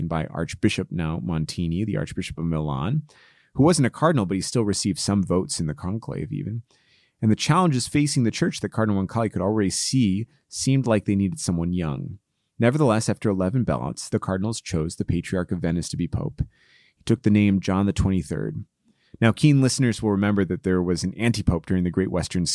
by Archbishop now Montini, the Archbishop of Milan who wasn't a cardinal, but he still received some votes in the conclave, even. And the challenges facing the church that Cardinal Roncalli could already see seemed like they needed someone young. Nevertheless, after 11 ballots, the cardinals chose the Patriarch of Venice to be pope. He took the name John the 23rd. Now, keen listeners will remember that there was an antipope during the Great Western